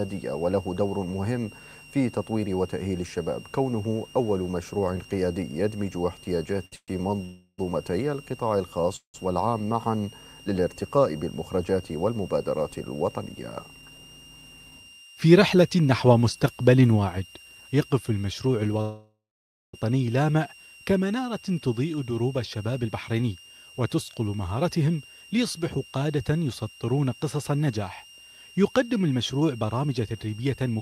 قيادية وله دور مهم في تطوير وتأهيل الشباب كونه أول مشروع قيادي يدمج احتياجات منظومتي القطاع الخاص والعام معا للارتقاء بالمخرجات والمبادرات الوطنية في رحلة نحو مستقبل واعد يقف المشروع الوطني لامع كمنارة تضيء دروب الشباب البحريني وتصقل مهارتهم ليصبحوا قادة يسطرون قصص النجاح. يقدم المشروع برامج تدريبية